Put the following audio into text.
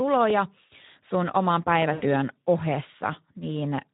lisätuloja sun oman päivätyön ohessa, niin